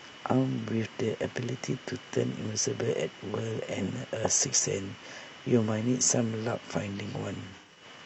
armed with the ability to turn invisible at will and A sixth and you might need some luck finding one